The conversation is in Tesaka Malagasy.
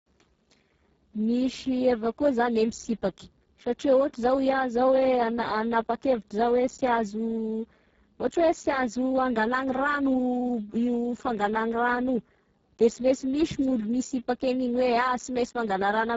Misy evao koa gne misipaky satria raha ohatry zao iaho zao hoe hana- hanapakevitry zao hoe sy azo ohatry hoe sy azo angalagny ragno io fangalany rano io, de sy mainsy gn'olo misipaky an'igny sy mainsy mangala ragno